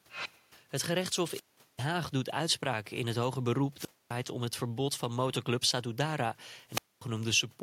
Het gerechtshof Haag doet uitspraak in het hoge beroep draait om het verbod van motorclub Satudara zogenoemde